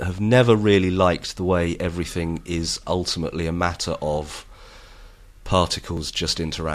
have never really liked the way everything is ultimately a matter of particles just interacting.